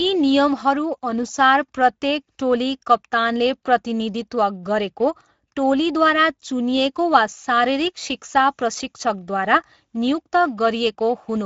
यी नियमहरू अनुसार प्रत्येक टोली कप्तानले प्रतिनिधित्व गरेको, टोलीद्वारा चुनिएको वा शारीरिक शिक्षा प्रशिक्षकद्वारा नियुक्त गरिएको